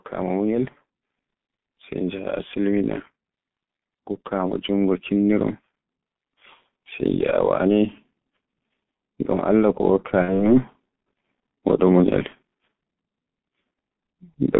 mo munyal, sey njahta silminoɗa, ngokka mo jungo kinniron. Sai Ngiya wane ngam Alla ko wakkani waɗu munyal,